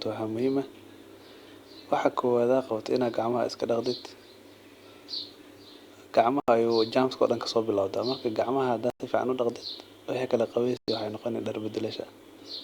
waxa muhiim eh in ad gacmaha daqatid oo gacmahs ayu jermis kabilowda waxa kale wuxu noqoni qawees iyo far badalasho.